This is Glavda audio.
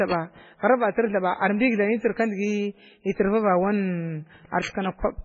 thaba zeravatir thaba arbur bakaki auwan arthkna